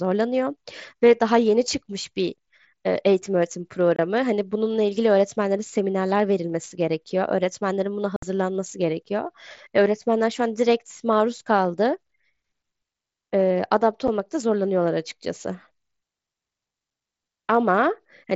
zorlanıyor ve daha yeni çıkmış bir e, eğitim öğretim programı. Hani bununla ilgili öğretmenlere seminerler verilmesi gerekiyor. Öğretmenlerin buna hazırlanması gerekiyor. E, öğretmenler şu an direkt maruz kaldı. E, adapte olmakta zorlanıyorlar açıkçası. Ama